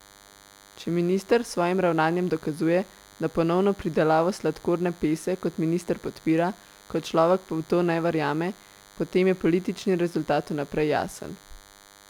Če minister s svojim ravnanjem dokazuje, da ponovno pridelavo sladkorne pese kot minister podpira, kot človek pa v to ne verjame, potem je politični rezultat vnaprej jasen.